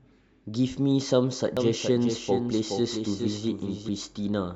Give Me Some suggestions For Places to visit in Pristina